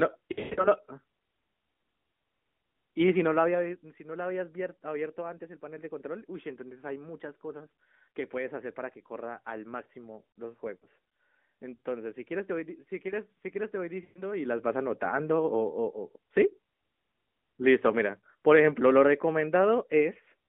no, y si no lo, Y si no lo había, vi- si no lo habías vier- abierto antes el panel de control, uy, entonces hay muchas cosas que puedes hacer para que corra al máximo los juegos. Entonces, si quieres te voy, di- si quieres, si quieres te voy diciendo y las vas anotando o, o, o- ¿sí? Listo, mira. Por ejemplo, lo recomendado es,